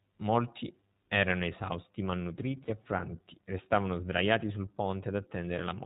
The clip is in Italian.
Molti erano esausti, malnutriti e affranti: restavano sdraiati sul ponte ad attendere la